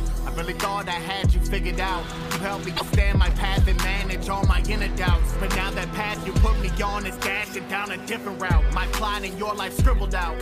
I really thought I had you figured out. You helped me understand my path and manage all my inner doubts. But now that path you put me on is dashing down a different route. My plot and your life scribbled out.